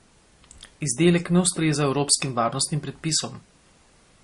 Izdelek ne ustreza evropskim varnostnim predpisom.